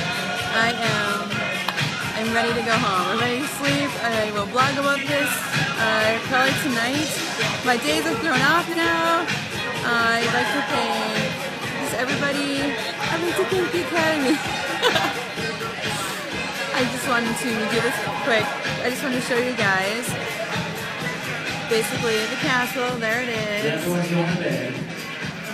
I'm ready to go home. I'm ready to sleep. I will blog about this uh, probably tonight. My days are thrown off now. Uh, I'd like to thank just everybody. I'd like to thank the Academy. I just wanted to do this quick. I just wanted to show you guys basically the castle. There it is. There